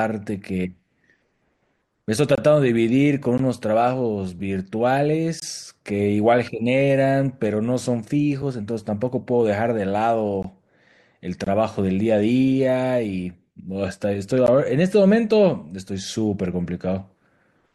aparte que me estoy tratando de dividir con unos trabajos virtuales que igual generan, pero no son fijos, entonces tampoco puedo dejar de lado el trabajo del día a día y no, está- estoy, en este momento estoy súper complicado.